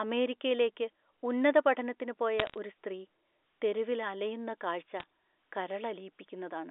അമേരിക്കയിലേക്ക് ഉന്നത പഠനത്തിന് പോയ ഒരു സ്ത്രീ തെരുവിൽ അലയുന്ന കാഴ്ച്ച കരളലിയിപ്പിക്കുന്നതാണ്.